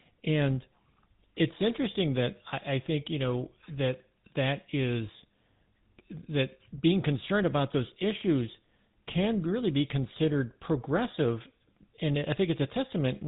And it's interesting that I, I think, you know, that that is that being concerned about those issues can really be considered progressive and I think it's a testament